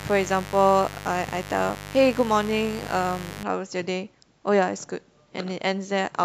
for example I I tell hey good morning um how was your day oh ya it's good and it ends there I